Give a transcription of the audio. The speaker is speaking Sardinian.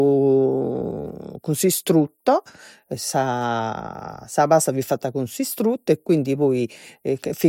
su cun s'istrutto, sa sa pasta fit fatta cun s'istrutto e quindi poi fit